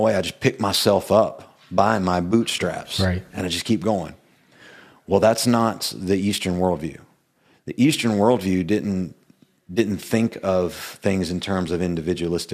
way, I just pick myself up by my bootstraps, right. and I just keep going. Well, that's not the Eastern worldview. The Eastern worldview didn't didn't think of things in terms of individualistic